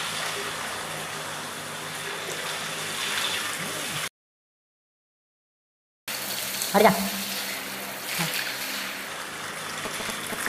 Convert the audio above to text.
हट जा